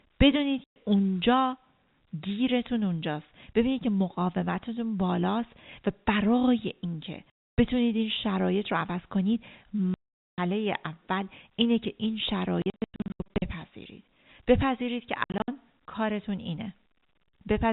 بدونید اونجا گیرتون اونجاست ببینید که مقاومتتون بالاست و برای اینکه بتونید این شرایط رو عوض کنید مرحله اول اینه که این شرایطتون رو بپذیرید بپذیرید که الان کارتون اینه بپذیرید